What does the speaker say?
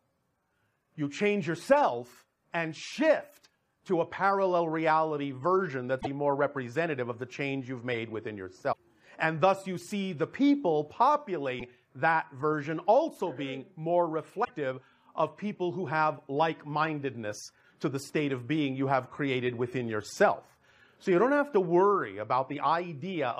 You change yourself and shift to a parallel reality version that's more representative of the change you've made within yourself. And thus you see the people populating that version also being more reflective of people who have like mindedness to the state of being you have created within yourself. So you don't have to worry about the idea